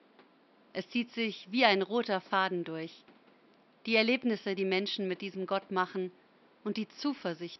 Es zieht sich wie ein roter Faden durch. Die Erlebnisse, die Menschen mit diesem Gott machen und die Zuversicht,